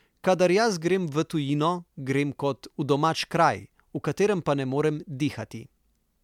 Kadar jaz grem v tujino, grem kot v domač kraj, v katerem pa ne morem dihati.